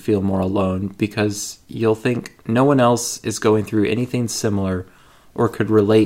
feel more alone because you'll think no one else is going through anything similar or could relate